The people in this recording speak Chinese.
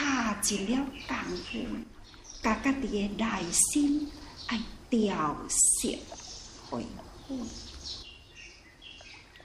下尽了功夫，家己的内心爱调适、回复。